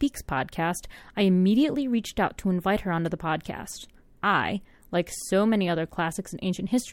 Speaks podcast, I immediately reached out to invite her onto the podcast. I, like so many other classics and ancient history